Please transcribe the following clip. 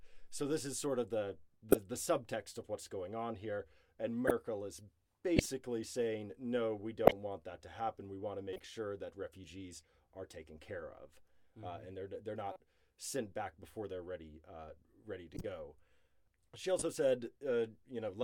So this is sort of the the, the subtext of what's going on here, and Merkel is basically saying, no, we don't want that to happen. We want to make sure that refugees are taken care of. Uh, mm-hmm. uh, and they're they're not sent back before they're ready uh, ready to go. She also said, uh, you know,